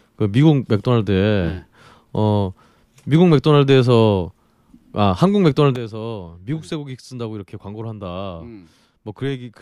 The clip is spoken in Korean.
그 미국 맥도날드에 네. 어 미국 맥도날드에서 아 한국 맥도날드에서 미국 네. 쇠고기 쓴다고 이렇게 광고를 한다. 음. 뭐그 얘기 그